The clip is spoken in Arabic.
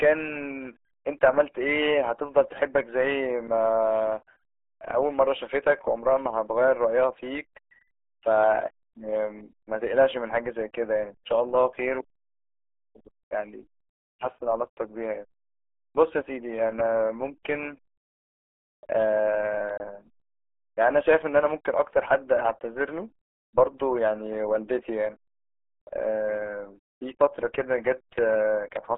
كان أنت عملت إيه هتفضل تحبك زي ما أول مرة شافتك وعمرها ما هتغير رأيها فيك ف آم، ما تقلقش من حاجة زي كده يعني إن شاء الله خير يعني تحسن علاقتك بيها يعني بص يا سيدي أنا ممكن آه يعني أنا شايف إن أنا ممكن أكتر حد أعتذر له برضو يعني والدتي يعني آه في فترة كده جت آه كان